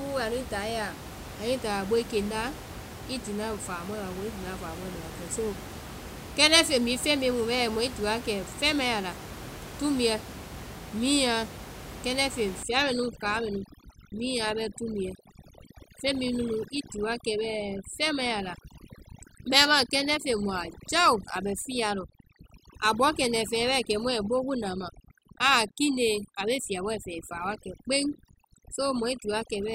púu ani táa i ya, ani táa boi keŋ láa, i tina fáa mɔɔ wa ko, i tina fáa mɔɛ nu wa tɛ. So kɛndɛ́ feŋ bhii, feŋ bhii mu bɛɛ mɔi ti wakɛ bɛɛ fɛmae a la, tumbuɛ, minyaa, kɛndɛ́ feŋ fɛa mɛnu káa mɛnu, minyaa bɛ tumbuɛ feŋ bhii nunu i ti wa kɛ bɛɛ fɛmae a la. Bɛmaã feŋ mu a jáo a bɛ fiyaa lɔ, a bɔ kɛndɛ́ feŋɛ bɛɛ kɛmu ai boo buŋna a ma aa kiŋndee a bee fiyabɔɛ fɛɛ ai fáa wakɛ kpeŋ. So mɔ i ti wakɛ bɛɛ